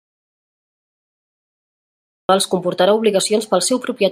d'animals comportarà obligacions pel seu propietari